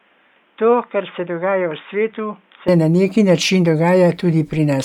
To, kar se dogaja v svetu, se na neki način dogaja tudi pri nas.